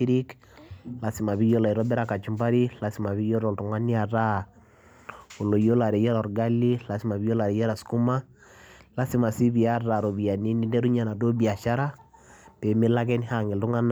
inkirik, lazima piiyiolo aitobira kachumbari, lazima iiyiolo oltung'ani ataa oloyiolo ateyiara orgali, lazima piiyiolo ateyiara skuma, lazima sii piiyata iropiani ninterunye enaduo biashara pee melo ake nihung' iltung;